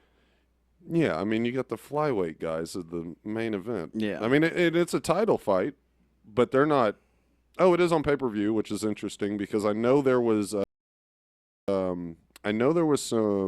Yeah, I mean, you got the flyweight guys at the main event. Yeah. I mean, it, it, it's a title fight, but they're not. Oh, it is on pay per view, which is interesting because I know there was, um, I know there was some,